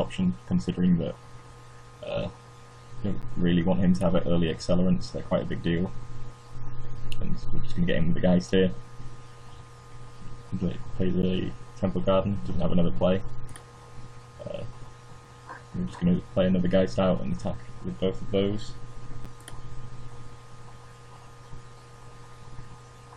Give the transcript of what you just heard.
option considering that uh, don't really want him to have early accelerants, they're quite a big deal and we're just going to get in with the guys here. Play, play the Temple Garden, doesn't have another play. Uh, we're just going to play another guy style and attack with both of those.